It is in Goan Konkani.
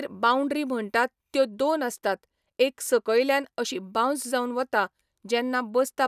बाउंड्री म्हणटात त्यो दोन आसतात एक सकयल्यान अशी बाउन्स जावन वता जेन्ना बसता